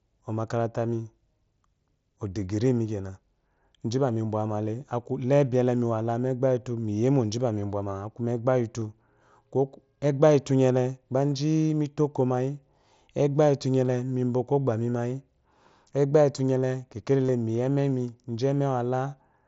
omakarata mi odi giri kenan jiba mi bwawuma lé bi élé miwa lé aku mu egba yi utu, lyemo ji ba mu imbwama aku egba iyi utu. ko egba yi utunyele ji mi ti oko mayi egba lyi utu nyele kek lele miyi emye wala,